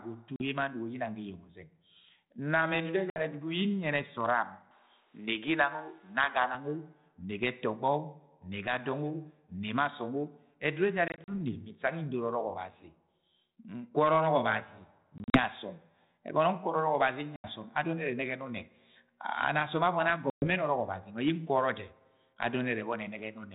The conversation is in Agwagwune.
ga utu yẹ emo anugo je ginang ga eyena azɨn. Nam ẹdudu ẹjara ẹdudu yẹ nyẹnẹ sọọd am, nne ginang o, nne aga nang o, nne ga etọgbọ o, ma asọm o, edudu ejara nne ga dọng o! nne nsang yẹ ndọrọ ọrọk Ọbazi edudu yẹ nne mi Nkwọrọ ọrọk Ọbazi nyi asọm. Ẹgọnọ nkwọrọọrọk Ọbazi nyi asọm adọn ẹrẹ ẹnẹgẹ ni unege and asọm abọni agọbọ ẹmẹn ọrọk Ọbazi yẹ nkwọrọ je adọn ẹrẹ ẹbọni ẹnẹgẹ unẹsẹ